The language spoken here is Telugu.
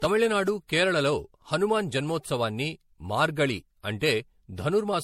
తమిళనాడు, కేరళలో హనుమాన్ జన్మోత్సవాన్ని మార్గళి అంటే ధనుర్